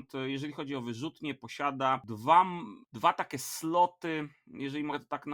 jeżeli chodzi o wyrzutnie, posiada dwa, dwa takie sloty, jeżeli mogę to tak